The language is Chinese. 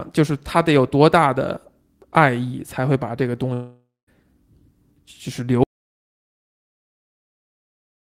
就是他得有多大的爱意，才会把这个东就是留